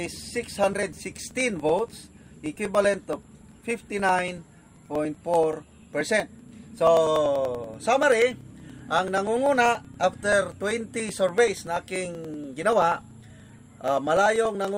616 votes, equivalent of 59.4%. So, summary, ang nangunguna after 20 surveys na aking ginawa, uh, malayong